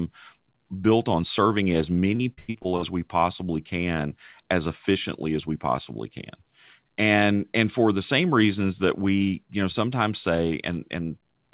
built on serving as many people as we possibly can as efficiently as we possibly can and and for the same reasons that we you know sometimes say and and